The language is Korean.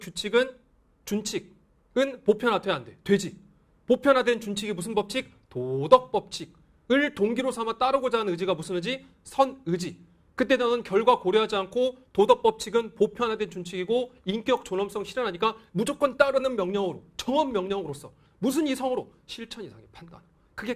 규칙은 준칙은 보편화돼야 안 돼. 되지. 보편화된 준칙이 무슨 법칙? 도덕 법칙을 동기로 삼아 따르고자 하는 의지가 무슨 의지? 선 의지. 그때 너는 결과 고려하지 않고 도덕 법칙은 보편화된 준칙이고 인격 존엄성 실현하니까 무조건 따르는 명령으로 정언 명령으로서 무슨 이성으로 실천 이상의 판단. 그게